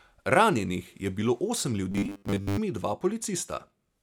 Ranjenih je bilo osem ljudi, med njimi dva policista.